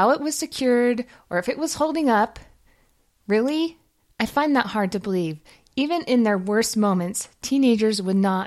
it was secured or if it was holding up. Really? I find that hard to believe. Even in their worst moments, teenagers would not